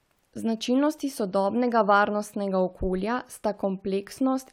Značilnosti sodobnega varnostnega okolja sta kompleksnost